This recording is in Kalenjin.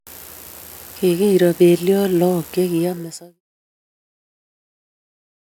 Kikiro beliot lok che kiame sokek eng keti ngwai